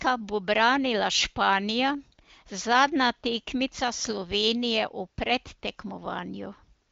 bo branila Španija, zadnja tekmica Slovenije v predtekmovanju.